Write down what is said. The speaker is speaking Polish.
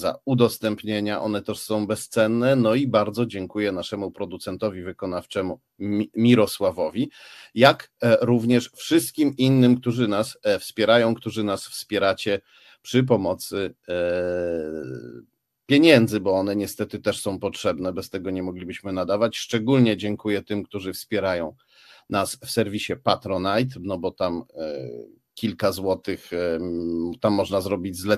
za udostępnienia, one też są bezcenne. No i bardzo dziękuję naszemu producentowi wykonawczemu Mirosławowi, jak e, również wszystkim innym, którzy nas e, wspierają, którzy nas wspieracie przy pomocy e, pieniędzy, bo one niestety też są potrzebne, bez tego nie moglibyśmy nadawać. Szczególnie dziękuję tym, którzy wspierają nas w serwisie Patronite, no bo tam kilka złotych, tam można zrobić